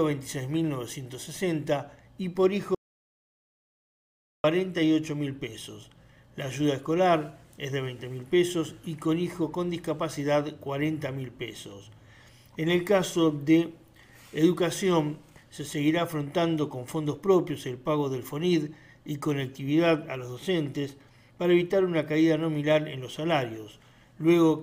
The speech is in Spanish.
126.960 y por hijo 48.000 pesos. La ayuda escolar es de 20.000 pesos y con hijo con discapacidad 40.000 pesos. En el caso de educación, se seguirá afrontando con fondos propios el pago del FONID y conectividad a los docentes para evitar una caída nominal en los salarios luego